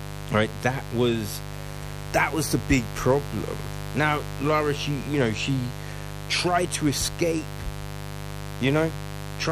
Right, that was that was the big problem. Now Lara, she you know she tried to escape, you know, tried